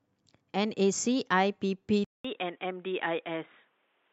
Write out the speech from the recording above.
N A C I P P T and M D I S